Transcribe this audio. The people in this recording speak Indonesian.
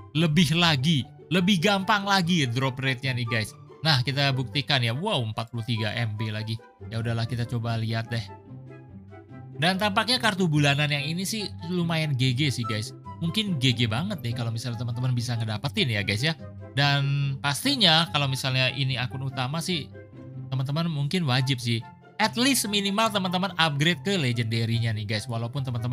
lebih lagi, lebih gampang lagi drop rate-nya nih guys. Nah, kita buktikan ya. Wow, 43 MB lagi. Ya udahlah kita coba lihat deh. Dan tampaknya kartu bulanan yang ini sih lumayan GG sih guys. Mungkin GG banget nih kalau misalnya teman-teman bisa ngedapetin ya guys ya. Dan pastinya kalau misalnya ini akun utama sih teman-teman mungkin wajib sih at least minimal teman-teman upgrade ke legendary-nya nih guys. Walaupun teman-teman